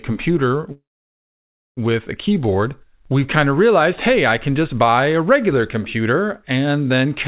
computer with a keyboard, we've kind of realized, hey, I can just buy a regular computer and then